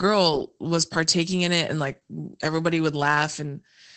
girl was partaking in it and like everybody would laugh and